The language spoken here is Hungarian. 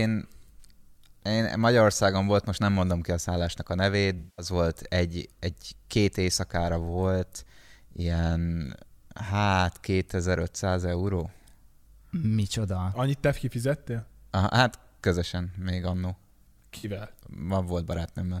Én én Magyarországon volt, most nem mondom ki a szállásnak a nevét, volt egy, egy két éjszakára volt, ilyen, hát 2500 euró. Micsoda? Annyit te kifizettél? Aha, hát közösen még annó. Kivel? Van volt barátnőmmel.